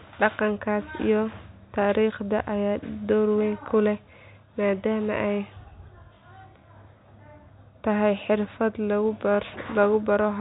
dhaqanka iyo taariikhda ayaa door weyn ku leh maadaama ay tahay xirfad lagu baro